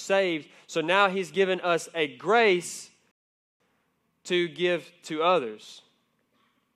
saved. So now He's given us a grace to give to others.